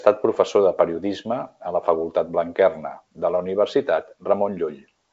estat professor de periodisme a la Facultat Blanquerna, de la Universitat Ramon Llull.